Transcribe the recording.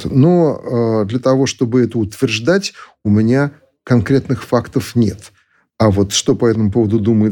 Но э, для того, чтобы это утверждать, у меня конкретных фактов нет. А вот что по этому поводу думает